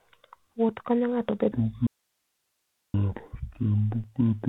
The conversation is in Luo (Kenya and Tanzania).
Wuoth konyo ng'ato bedo gi maber kendo bedo